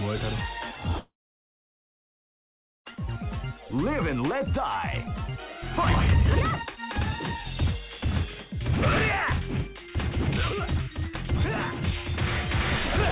Live and Let Die.